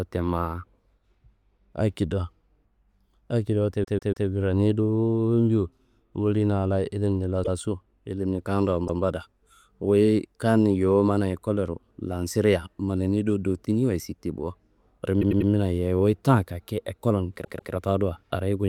wote ma akediro akedi wote kranei dowo ño. Wolina Allayi ilimni la su, ilimni kaduwa mbada, wuyi kan yuwu mana ekollero lansiria manani do dotini wayi sitti bo. Rimina yeyi, wuyi takange ekolnun kirtaduwa are